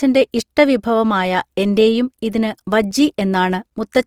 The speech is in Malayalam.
ഇഷ്ടവിഭവമായ എന്റേയും ഇതിന് വജ്ജി എന്നാണ് മുത്തച്ഛൻ